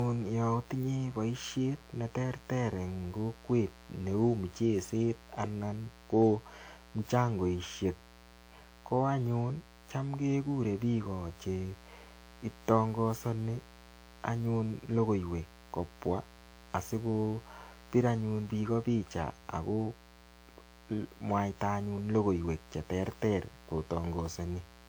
yo atinye boisiet neterter eng kokwet neu mcheset anan ko mchangoisiek, ko anyun cham kegure biiko che itangasoni anyun logoiwet kobwa asigopir anyun biiko picha ago mwaitai anyun logoiwek che terter kotangasani.